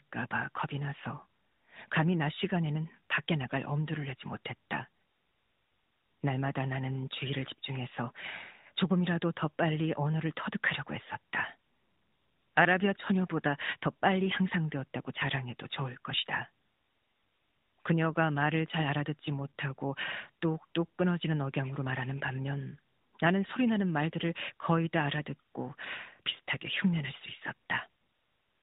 될까봐 겁이 나서 감히 낮 시간에는 밖에 나갈 엄두를 내지 못했다. 날마다 나는 주의를 집중해서 조금이라도 더 빨리 언어를 터득하려고 했었다. 아라비아 처녀보다 더 빨리 향상되었다고 자랑해도 좋을 것이다. 그녀가 말을 잘 알아듣지 못하고 뚝뚝 끊어지는 억양으로 말하는 반면 나는 소리나는 말들을 거의 다 알아듣고 비슷하게 흉내낼 수 있었다.